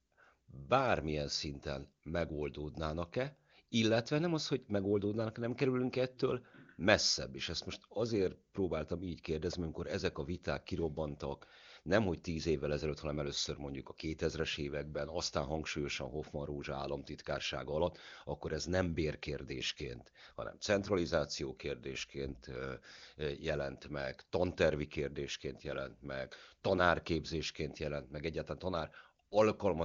bármilyen szinten megoldódnának-e, illetve nem az, hogy megoldódnának, nem kerülünk ettől messzebb, és ezt most azért próbáltam így kérdezni, amikor ezek a viták kirobbantak, nem hogy tíz évvel ezelőtt, hanem először mondjuk a 2000-es években, aztán hangsúlyosan Hoffman Rózsa államtitkársága alatt, akkor ez nem bérkérdésként, hanem centralizáció kérdésként jelent meg, tantervi kérdésként jelent meg, tanárképzésként jelent meg, egyáltalán tanár alkalmazási